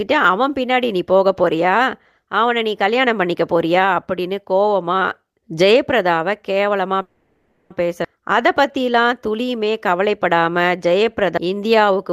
அவன் பின்னாடி நீ போக போறியா அவனை நீ கல்யாணம் பண்ணிக்க போறியா அப்படின்னு கோவமாக ஜெயபிரதாவை கேவலமாக பேசுகிறான் அதை பற்றிலாம் துளியுமே கவலைப்படாமல் ஜெயபிரதா இந்தியாவுக்கு